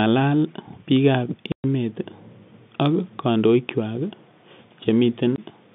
kong'alal biikab emet ak kadoikchwai chemiten